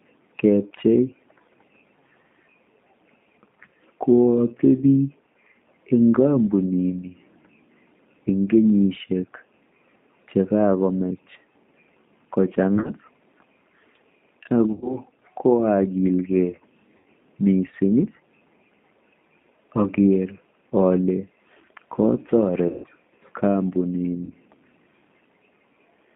kebchei. Kootebi eng kampunini eng kenyisiek chekokomach kochang'a ako koakilkei mising oker ole kotoret kampunini.